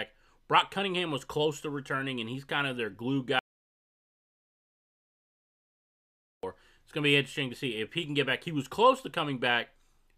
Brock Cunningham was close to returning, and he's kind of their glue guy. floor. It's going to be interesting to see if he can get back. He was close to coming back